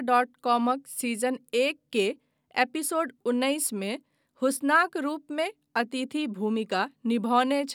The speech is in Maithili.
रिश्ताडॉटकॉमक सीजन एक के एपिसोड उन्नैसमे हुस्नाक रूपमे अतिथि भूमिका निभौने